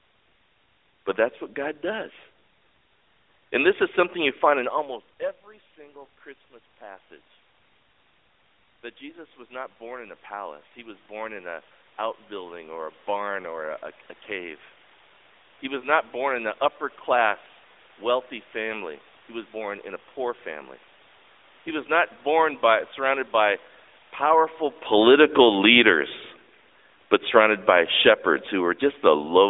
But that's what God does. And this is something you find in almost every single Christmas passage that Jesus was not born in a palace, he was born in an outbuilding or a barn or a, a cave. He was not born in an upper class, wealthy family. He was born in a poor family. He was not born by, surrounded by powerful political leaders but surrounded by shepherds who were just the lowest